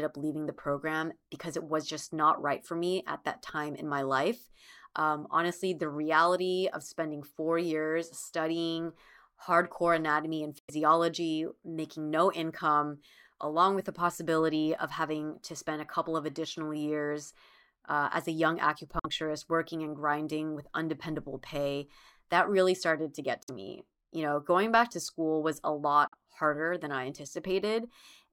up leaving the program because it was just not right for me at that time in my life. Um, honestly, the reality of spending four years studying hardcore anatomy and physiology, making no income, along with the possibility of having to spend a couple of additional years uh, as a young acupuncturist working and grinding with undependable pay, that really started to get to me. You know, going back to school was a lot harder than I anticipated